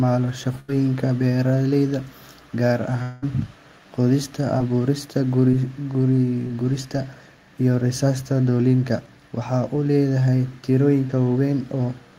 shaqooyinka beeralayda, gaar ahaan qodista, abuurista, gurista, iyo rarista dalagyada. Waxa uu leeyahay taayirro waaweyn oo